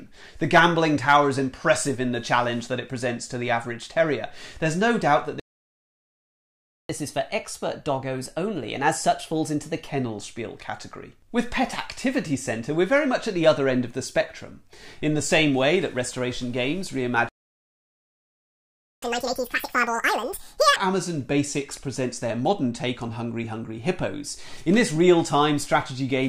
The gambling tower is impressive in the challenge that it presents to the average terrier. There's no doubt that this is for expert doggos only, and as such falls into the Kennelspiel category. With Pet Activity Centre, we're very much at the other end of the spectrum. In the same way that Restoration Games reimagine 1980s classic Fireball Island, here, Amazon Basics presents their modern take on Hungry Hungry Hippos. In this real-time strategy game,